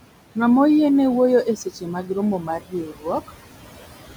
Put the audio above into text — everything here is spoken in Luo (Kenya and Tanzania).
ng'ama oyiene wuoyo e seche mag romo mar riwruok?